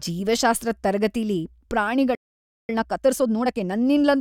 ಜೀವಶಾಸ್ತ್ರದ್ ತರಗತಿಲಿ ಪ್ರಾಣಿಗಳ್ನ ಕತ್ತರ್ಸೋದ್ ನೋಡಕ್ಕೆ ನನ್ನಿಂದ್ಲಂತೂ